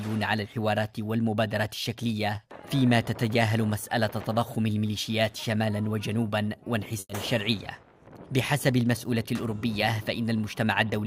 على الحوارات والمبادرات الشكلية فيما تتجاهل مسألة تضخم الميليشيات شمالا وجنوبا وانحسار الشرعية بحسب المسؤولة الأوروبية فإن المجتمع الدولي